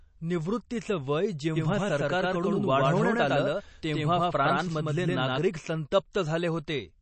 निवृत्तीचं वय जेव्हा सरकारकडून वाढवण्यात आलं तेव्हा फ्रान्समधले नागरिक संतप्त झाले होते.